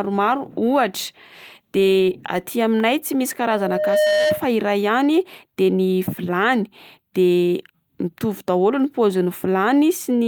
maromaro ohatra, de aty aminay tsy misy karazana kasiraoly fa iray ihany de ny vilany, de mitovy daholo ny paoziny vilany sy ny